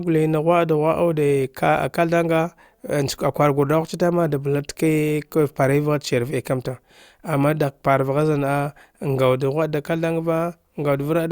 guli na ahwa’a da ahwa’a wude ka’a a kathanga nhki a kwar gur dawagh chi tama da blat kike pari vghat shiree va’ikamta ama dagh par vgha zan na’a nga wuɗ ghwa’a da kathang va nga wud var a da